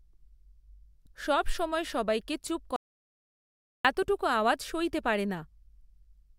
সবসময় সবাইকে চুপ এতটুকু আওয়াজ সইতে পারে না।